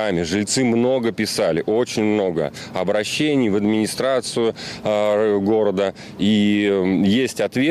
Жильцы много писали, очень много обращений в администрацию э, города. И э, есть ответы,